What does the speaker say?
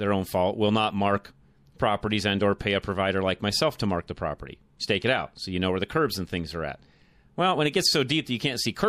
their own fault. Will not mark properties and or pay a provider like myself to mark the property, stake it out, so you know where the curbs and things are at. Well, when it gets so deep that you can't see curb